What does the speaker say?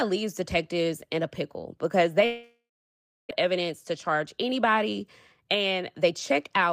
of leaves detectives in a pickle because they evidence to charge anybody and they check out